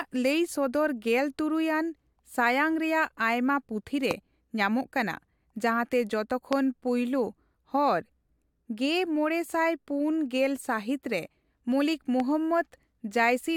ᱞᱟᱹᱭ ᱥᱚᱫᱚᱨ ᱜᱮᱞ ᱛᱩᱨᱩᱭ ᱟᱱ ᱥᱟᱭᱟᱝ ᱨᱮᱭᱟᱜ ᱟᱭᱢᱟ ᱯᱩᱛᱷᱤ ᱨᱮ ᱧᱟᱢᱚᱜ ᱠᱟᱱᱟ, ᱡᱟᱸᱦᱟᱛᱮ ᱡᱚᱛᱚᱠᱷᱚᱱ ᱯᱩᱭᱞᱳ ᱦᱚᱨ ᱑᱕᱔᱐ ᱥᱟᱹᱦᱤᱛ ᱨᱮ ᱢᱚᱞᱤᱠ ᱢᱩᱦᱚᱢᱢᱚᱫ ᱡᱟᱭᱥᱤ